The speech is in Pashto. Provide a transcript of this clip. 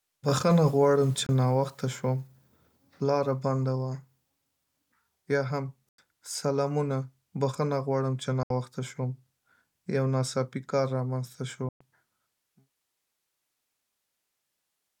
بخښنه غواړم چې ناوخته شوم لاره بنده وه یا هم سلامونه، بخښنه غواړم چې ناوخته شوم یو ناڅاپی کار رامنځته شو، مننه چې زغم مو